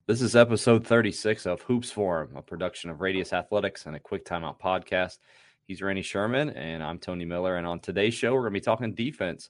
This is episode 36 of Hoops Forum, a production of Radius Athletics and a Quick Timeout podcast. He's Randy Sherman, and I'm Tony Miller. And on today's show, we're going to be talking defense.